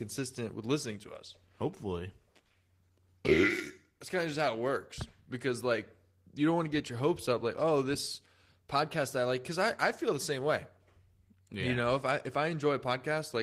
consistent with listening to us. Hopefully, that's kind of just how it works. Because like, you don't want to get your hopes up. Like, oh, this podcast I like, because I I feel the same way. Yeah. You know, if I if I enjoy a podcast, like